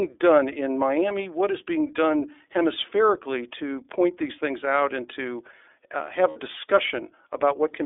done in Miami? What is being done hemispherically to point these things out and to uh, have discussion about what can